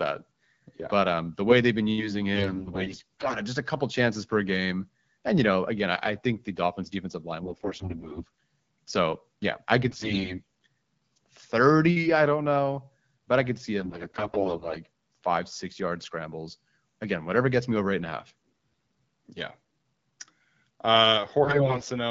that. Yeah. But um, the way they've been using him, the way he's got just a couple chances per game. And, you know, again, I, I think the Dolphins defensive line will force him to move. So, yeah, I could see 30. I don't know, but I could see him like a couple of like five, six yard scrambles. Again, whatever gets me over eight and a half. Yeah. Uh, Jorge wants to know